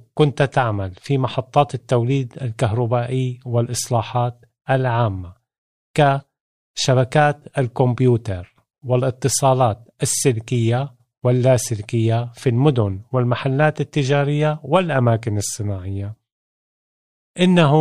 كنت تعمل في محطات التوليد الكهربائي والإصلاحات العامة كشبكات الكمبيوتر والاتصالات السلكية واللاسلكية في المدن والمحلات التجارية والأماكن الصناعية انه